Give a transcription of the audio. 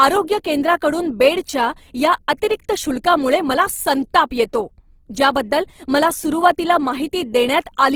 आरोग्य केंद्राकडून बेडच्या या अतिरिक्त शुल्कामुळे मला संताप येतो, ज्याबद्दल मला सुरुवातीला माहिती देण्यात आली